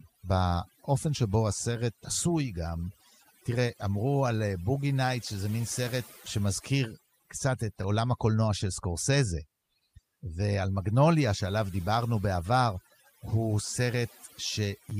באופן שבו הסרט עשוי גם. תראה, אמרו על בוגי אה, נייט, שזה מין סרט שמזכיר קצת את עולם הקולנוע של סקורסזה, ועל מגנוליה, שעליו דיברנו בעבר, הוא סרט שיש